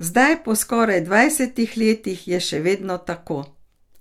Zdaj, po skoraj dvajsetih letih, je še vedno tako.